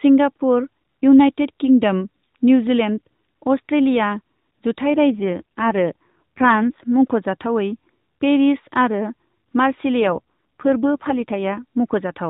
Singapore, United Kingdom, New Zealand, Australia, जुथाय रायजो आरो फ्रान्स मुंख'जाथावै पेरिस आरो मार्सिलेआव फोरबो फालिथाइया मुंख'जाथाव।